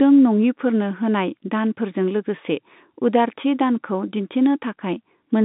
नङिफोरनो होनाय दानफोरजों लोगोसे उदारथि दानखौ दिन्थिनो थाखाय